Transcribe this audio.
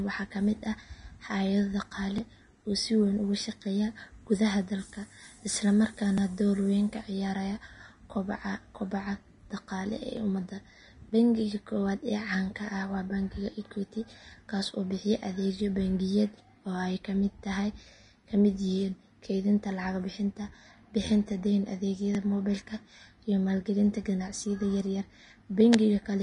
waxaa ka mid ah hay’ado dhaqaale oo si weyn uga shaqeeya gudaha dalka isla markaana door weyn ka ciyaara kobaca dhaqaale ee ummadda. Bangiga koowaad ee caan ah waa bangiga equity kaas oo bixiya adeegyo bangiyeed oo ay ka mid yihiin kaydinta lacagta, bixinta deyn, adeegyada mobilka iyo maalgelinta ganacsiyada yaryar. Bangiga kale